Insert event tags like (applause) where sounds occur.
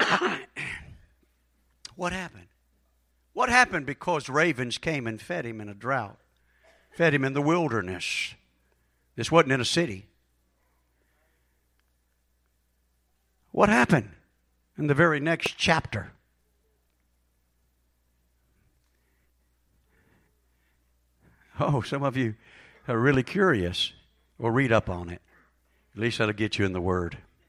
(coughs) what happened? What happened because ravens came and fed him in a drought, fed him in the wilderness? This wasn't in a city. What happened in the very next chapter? Oh, some of you are really curious. Well, read up on it. At least that'll get you in the Word.